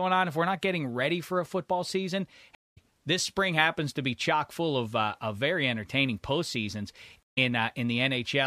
on, if we're not getting ready for a football season, this spring happens to be chock full of, uh, very entertaining postseasons in uh, in the NHL